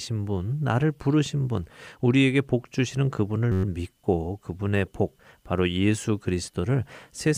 계신 분, 나를 부르신 분, 우리에게 복 주시는 그분을 믿고 그분의 복, 바로 예수 그리스도를 세상